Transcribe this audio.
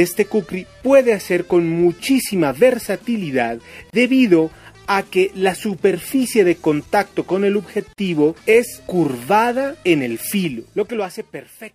este kukri puede hacer con muchísima versatilidad debido a a que la superficie de contacto con el objetivo es curvada en el filo, lo que lo hace perfecto